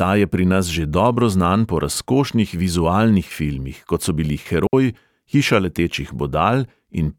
Ta je pri nas že dobro znan po razkošnih vizualnih filmih, kot so bili heroj, hiša letečih bodal in